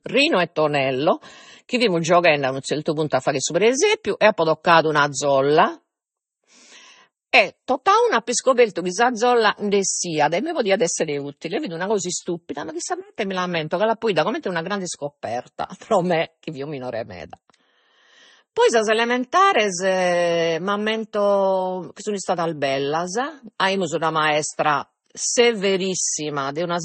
Rino e Tonello, chi fimus gioghende a fagher su presepiu e eo apo toccadu una zolla e tot'a unu apo iscopertu chi sa zolla nd'essiat e mi podiat essere utile, fit una cosa istupida ma chissà proite mi l'ammento, ca l'apo ida comente una grande iscoperta pro me, chi fio minore meda. Poi sas elementares m'ammento chi sun istadas bellas, aimus una maestra severissima de una